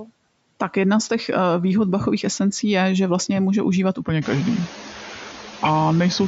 Tak jedna z těch výhod bachových esencí je, že vlastně je může užívat úplně každý. A nejsou